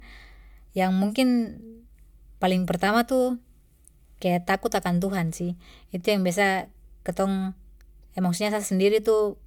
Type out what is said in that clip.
yang mungkin paling pertama tu kaya takut akan tuhan sih itu yang biasa kitong eh maksudnya sa sendiri